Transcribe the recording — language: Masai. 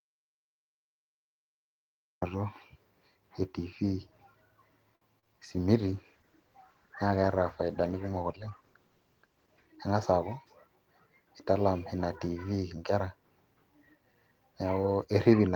eoshokinoto e TV esimiti naa keeta ifaidani kumok oleng' eng'as aaku italam ina TV inkera, neeku irrip ina